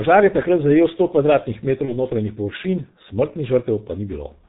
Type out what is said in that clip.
Požar je takrat zajel sto kvadratnih metrov notranjih površin, smrtnih žrtev pa ni bilo.